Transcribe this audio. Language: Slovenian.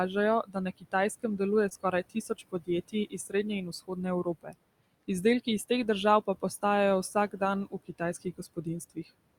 kažejo, da na Kitajskem deluje skoraj tisoč podjetij iz srednje in vzhodne Evrope, izdelki iz teh držav pa postajajo vsakdan v kitajskih gospodinjstvih.